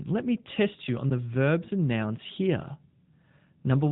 Let me test you on the verbs and nouns here. Number